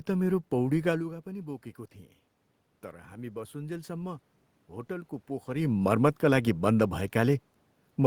त मेरो पौडीका लुगा पनि बोकेको थिएँ तर हामी बसुन्जेलसम्म होटलको पोखरी मर्मतका लागि बन्द भएकाले म